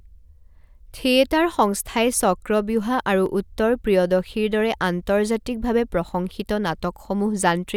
theatre সংস্থাই চক্ৰব্যুহা আৰু উত্তৰপ্ৰিয়দশীৰ দৰে আন্তৰ্জাতিক ভাৱে প্ৰশংসিত নাটকসমূহ